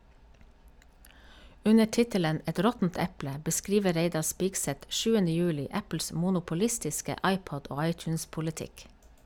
Under tittelen "Et råttent eple" beskriver Reidar Spigseth 7. juli Apples monopolistiske iPod- og iTunes-politikk.